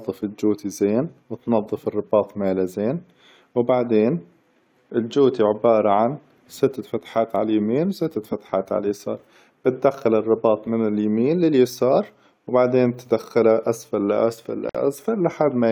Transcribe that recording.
الجوتي زين وتنظف الرباط ماله زين، وبعدين الجوتي عبارة عن ستة فتحات على اليمين وستة فتحات على اليسار بتدخل الرباط من اليمين لليسار وبعدين تدخله أسفل لأسفل لأسفل لحد ما